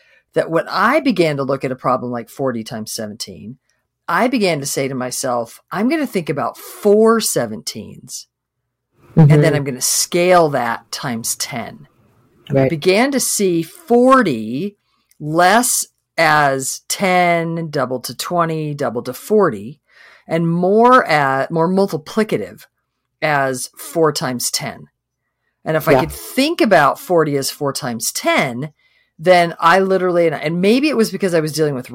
that when I began to look at a problem like 40 times 17, I began to say to myself, I'm going to think about four 17s mm-hmm. and then mm-hmm. I'm going to scale that times 10. Right. I began to see 40 less as 10 double to 20 double to 40 and more at more multiplicative as 4 times 10 and if yeah. i could think about 40 as 4 times 10 then I literally, and maybe it was because I was dealing with